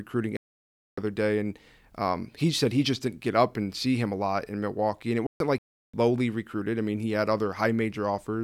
recruiting, other day, and um, he said he just didn't get up and see him a lot in Milwaukee. And it wasn't like lowly recruited. I mean, he had other high major offers.